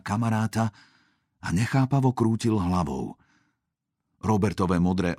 kamaráta a nechápavo krútil hlavou. Robertové modré